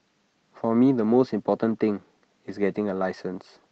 for me the most important thing is getting A license